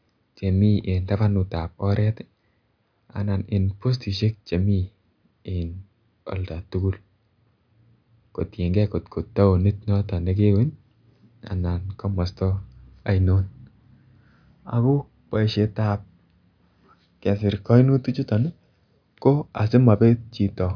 chemi en tabanutab oret anan en postishek chemi en oldo tugul kotingei at ko taonit noto nekewe anan komosta ainon ako boishetab kesir kainutik chuton ko asimapet chito